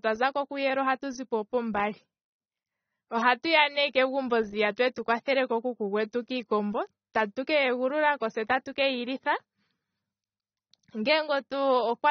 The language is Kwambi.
otwa zako kuyele ohatu ziko pombali, thimbo limwe oha tuya ne kegumbo nziya twee tu kwathele ko kuku gwetu kiikombo, tatu keyi egululako se tatu keyilitha, ngeenge okwa